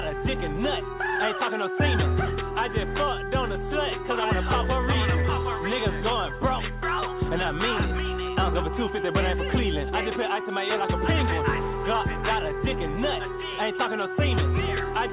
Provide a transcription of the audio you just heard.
a dick and nuts. I ain't talking no semen. I just fucked on the slut, cause I wanna pop a reading. Niggas going broke, and I mean it. I Ounce over 250, but I ain't from Cleveland. I just put ice in my ear like a penguin. Glock got a dick and nuts. I ain't talking no semen.